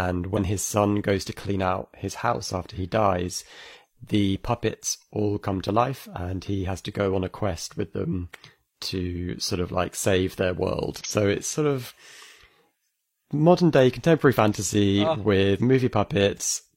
And when his son goes to clean out his house after he dies, the puppets all come to life and he has to go on a quest with them to sort of like save their world. So it's sort of modern day contemporary fantasy oh. with movie puppets,